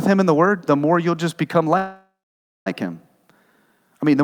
him in the word, the more you'll just become like him. I mean, the